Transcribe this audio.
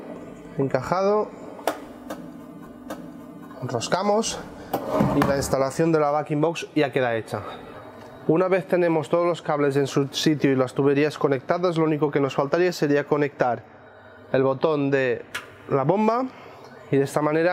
encajado enroscamos y la instalación de la backing box ya queda hecha una vez tenemos todos los cables en su sitio y las tuberías conectadas, lo único que nos faltaría sería conectar el botón de la bomba y de esta manera